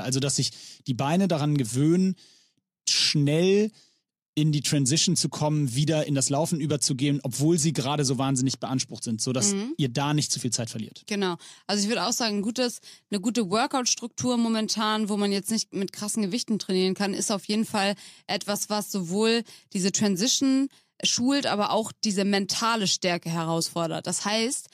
Also, dass sich die Beine daran gewöhnen, schnell in die Transition zu kommen, wieder in das Laufen überzugehen, obwohl sie gerade so wahnsinnig beansprucht sind, sodass mhm. ihr da nicht zu viel Zeit verliert. Genau. Also ich würde auch sagen, ein gutes, eine gute Workout-Struktur momentan, wo man jetzt nicht mit krassen Gewichten trainieren kann, ist auf jeden Fall etwas, was sowohl diese Transition schult, aber auch diese mentale Stärke herausfordert. Das heißt,